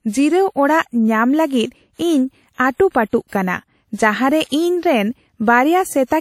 ᱡᱤᱨᱟᱹᱣ ᱚᱲᱟᱜ ᱧᱟᱢ ᱞᱟᱹᱜᱤᱫ ᱤᱧ ᱟᱹᱴᱩᱯᱟᱹᱴᱩᱜ ᱠᱟᱱᱟ, ᱡᱟᱦᱟᱸᱨᱮ ᱤᱧ ᱨᱮᱱ ᱵᱟᱨᱭᱟ ᱥᱮᱛᱟ